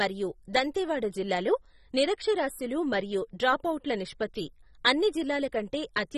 మరియు దంతెవాడ జిల్లాల్లో నిరక్షరాస్యులు మరియు డ్రాప్అవుట్ల నిష్పత్తి అన్ని జిల్లాల కంటే